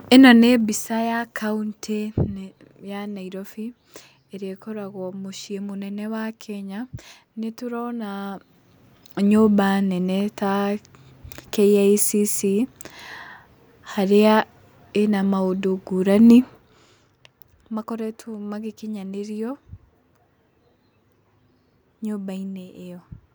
Ĩno nĩ mbica ya kauntĩ nene ya Nairobi ,ĩrĩa ĩkoragwo mũciĩ mũnene wa Kenya, nĩtũrona nyũmba nene ta KICC harĩaĩnamaũndũ ngũrani makoretwo magĩkinyanĩrio nyũmbainĩ ĩyo.